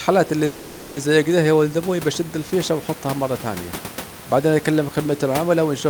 الحالات الي زي اكده بشيل الفيشة واحطها مرة تانية، وبعدين اكلم خدمة العملا واشوف